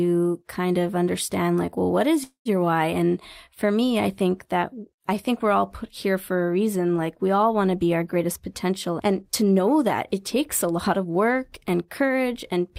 to kind of understand, like, well, what is your why? And for me, I think that I think we're all put here for a reason. Like we all want to be our greatest potential. And to know that it takes a lot of work and courage and